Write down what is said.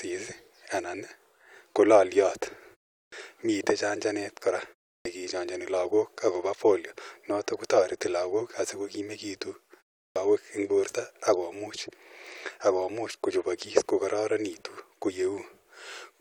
anan ko laliat. Mitei chanjanet kora kechanjani lagok akopa Polio. Notok ko tareti lagol asiko kimegitu kawek eng' porto ak komuch kochopakis kokararanitu kou yeu.